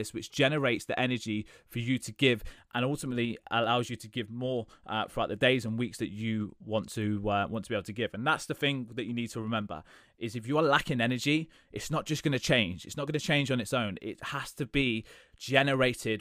which generates the energy for you to give and ultimately allows you to give more uh, throughout the days and weeks that you want to uh, want to be able to give and that's the thing that you need to remember is if you are lacking energy it's not just going to change it's not going to change on its own it has to be generated